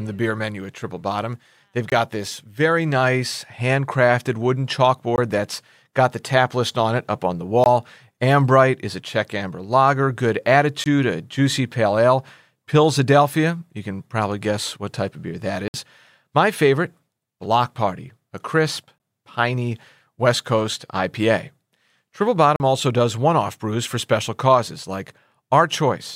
the beer menu at Triple Bottom. They've got this very nice handcrafted wooden chalkboard that's got the tap list on it up on the wall. Ambrite is a Czech amber lager, good attitude, a juicy pale ale. Pills, Adelphia. you can probably guess what type of beer that is. My favorite, Block Party, a crisp, piney West Coast IPA. Triple Bottom also does one off brews for special causes like Our Choice,